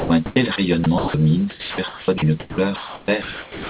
où un tel rayonnement domine se perçoit d'une couleur vert-jaune.